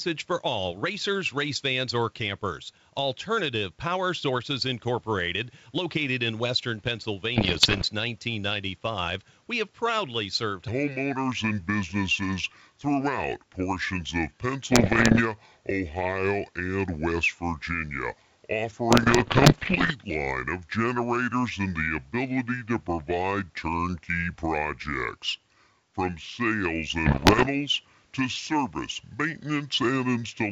message for all racers, race fans, or campers. Alternative Power Sources Incorporated, located in western Pennsylvania since 1995, we have proudly served homeowners and businesses throughout portions of Pennsylvania, Ohio, and West Virginia, offering a complete line of generators and the ability to provide turnkey projects from sales and rentals to service, maintenance, and